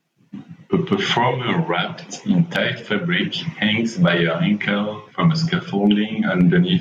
A performer wrapped in tight fabric hangs by her ankle from a scaffolding underneath